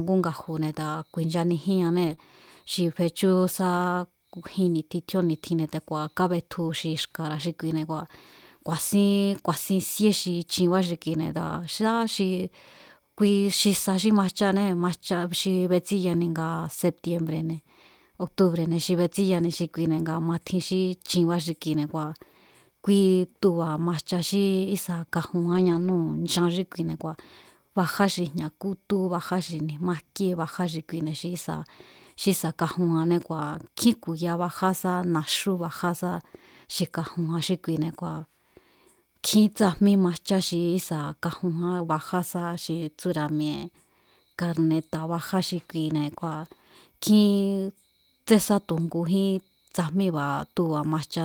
ngú nga̱ju̱ne̱ te̱ku̱a̱ ku̱i̱nchanijíannée̱ xi fechú sá jin ni̱tjin tjíón ni̱tjinné̱ te̱ku̱a̱ kábetju xi xka̱ra̱ xi kuine̱ kua̱ ku̱a̱sín ku̱a̱sin síé xi chinbá xi kuine̱ te̱ku̱a̱ sá xi kui xi sa xí majchanée̱, majcha xi betsíyani nga septiembre̱ne̱ octubre̱ne̱ xi betsíyani xi kuine nga matjin xí chinbá xi kine̱ ngua̱ kui tuba̱ majcha xi ísa̱ kajunján ñanúu̱ nchan xí kuine̱ kua̱ bajá xi jña̱ kútú bajá xi ni̱jmá jkíé bajá xi kuine̱ xi ísa̱, xi ísa̱ kajunjanné kua̱ nkjín jku̱ya̱ bajá sá naxú bajá sá xi kajunjan xí kuine̱ kua̱ nkjín tsajmí majchá xi ísa̱ kajunján bajá sá xi tsúra̱ mi̱e̱ karneta̱ bajá xi kuine̱ kua̱ nkjín tsénsá tu̱ ngujín tsajmíba̱ tuba̱ majchané